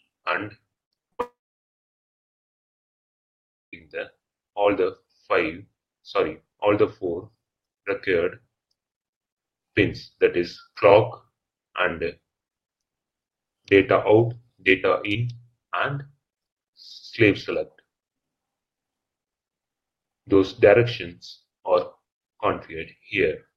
and the all the five sorry all the four required pins that is clock and data out data in and slave select those directions are configured here